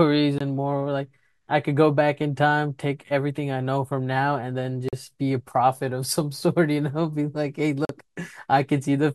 reason, more like I could go back in time, take everything I know from now, and then just be a prophet of some sort, you know, be like, hey, look, I can see the